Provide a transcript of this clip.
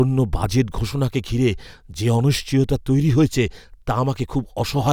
আসন্ন বাজেট ঘোষণাকে ঘিরে যে অনিশ্চয়তা রয়েছে, তা আমাকে খুব অসহায়